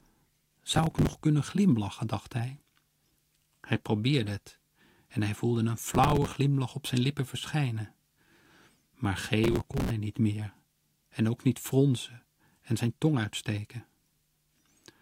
Zou ik nog kunnen glimlachen, dacht hij. Hij probeerde het en hij voelde een flauwe glimlach op zijn lippen verschijnen. Maar geeuwen kon hij niet meer en ook niet fronsen en zijn tong uitsteken.